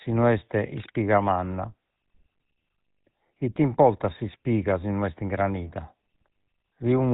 si no est ispiga manna, ite importat s'ispiga si no est ingranida. Riu